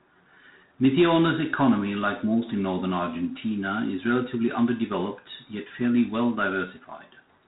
Misiones' economy, like most in northern Argentina, is relatively underdeveloped yet fairly well-diversified.